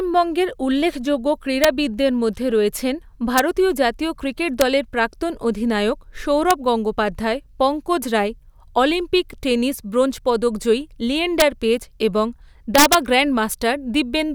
পশ্চিমবঙ্গের উল্লেখযোগ্য ক্রীড়াবিদদের মধ্যে রয়েছেন ভারতীয় জাতীয় ক্রিকেট দলের প্রাক্তন অধিনায়ক Sourav Gangopadhyay, Pankaj Roy, Olympic tennis bronze পদকজয়ী লিয়েন্ডার পেজ এবং দাবা গ্র্যান্ডমাস্টার দিব্যেন্দু